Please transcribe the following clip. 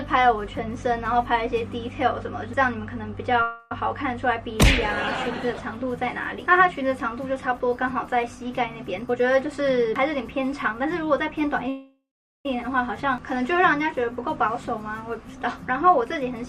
拍了我全身，然后拍了一些 detail 什么，就这样你们可能比较好看出来比例啊，裙子的长度在哪里？那它裙子长度就差不多刚好在膝盖那边，我觉得就是。还是有点偏长，但是如果再偏短一点的话，好像可能就会让人家觉得不够保守吗？我也不知道。然后我自己很